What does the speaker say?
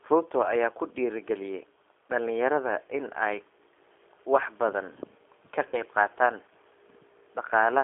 Ruto ayaa ku dhiiri galiyay dhalinyarada in ay wax badan ka qayb qaataan dhaqaalaha